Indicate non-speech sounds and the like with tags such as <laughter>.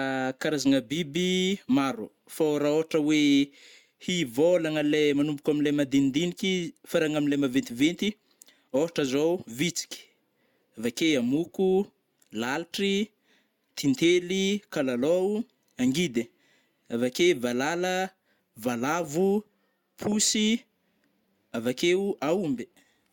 karazagna biby maro, fô ra ôhatra oe hivôlagna le manomboko amile madinidiniky hifaragna amile maventiventy ôhatra zao vitsiky, avake moko, lalitry, tintely, kakalaô, angidy, avake valala, valavo, posy <hesitation> avakeo aomby.